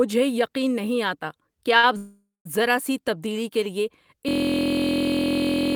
مجھے یقین نہیں آتا کہ آپ ذرا سی تبدیلی کے لیے مجھے